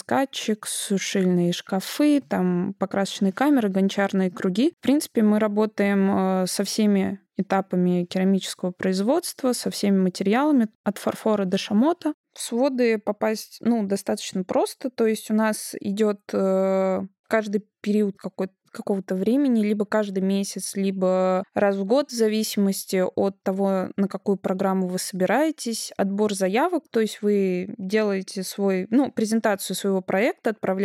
раскатчик, сушильные шкафы, там покрасочные камеры, гончарные круги. В принципе, мы работаем э, со всеми этапами керамического производства, со всеми материалами, от фарфора до шамота. В своды попасть, ну, достаточно просто, то есть у нас идет э, каждый период какой-то какого-то времени, либо каждый месяц, либо раз в год, в зависимости от того, на какую программу вы собираетесь, отбор заявок, то есть вы делаете свой, ну, презентацию своего проекта, отправляете